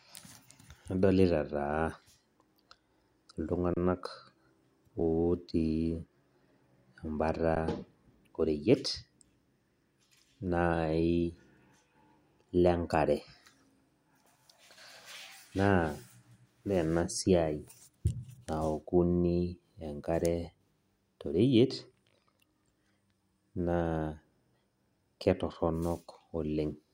Adolita taa ltunganak otii embata oreyiet nai lenkare na menasia naokuni enkare toreyiet na ketoronok olenga